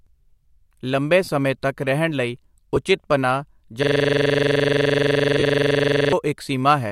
ਲੰਬੇ ਸਮੇਂ ਤੱਕ ਰਹਿਣ ਲਈ ਉਚਿਤ ਪਨਾਹ ਇੱਕੋ ਇੱਕ ਸੀਮਾ ਹੈ।